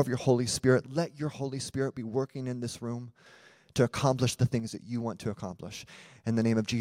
of your Holy Spirit. Let your Holy Spirit be working in this room to accomplish the things that you want to accomplish. In the name of